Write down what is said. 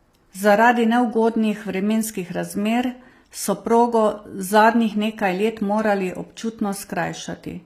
Zaradi neugodnih vremenskih razmer so progo zadnjih nekaj let morali občutno skrajšati.